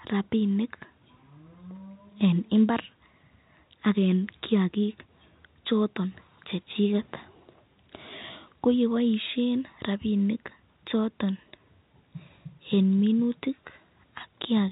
rapinik eng imbar ak eng kiakik choton Chechiket, ko yeboisyen rapishek choton eng minutik ak kiakik